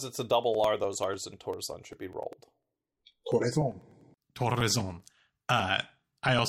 it's a double R, those R's and Torrezon should be rolled. Corazon. Torrezon. Uh, I also